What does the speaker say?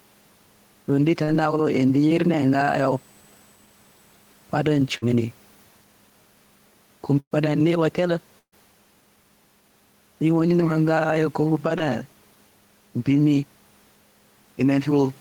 nondi taa nda andi yernea ngaayo fadan cuwune kumbu fadaya niyima tena. Ni wu nunum ngaayo kumbu fadaya bimi